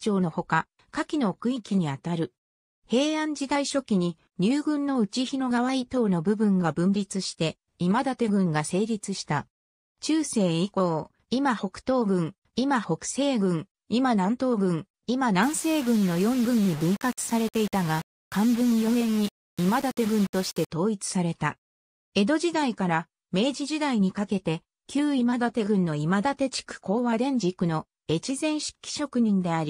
丁のほか、下記の区域にあたる。平安時代初期に入軍の内日野川伊東の部分が分立して、今立軍が成立した。中世以降、今北東軍、今北西軍、今南東軍、今南西軍の4軍に分割されていたが、漢文4年に今立軍として統一された。江戸時代から明治時代にかけて、旧今立軍の今立地区講和伝軸の越前漆器職人であ